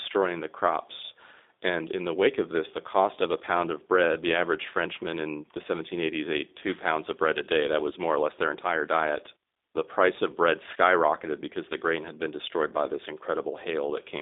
destroying the crops. And in the wake of this, the cost of a pound of bread, the average Frenchman in the 1780s ate two pounds of bread a day. That was more or less their entire diet. The price of bread skyrocketed because the grain had been destroyed by this incredible hail that came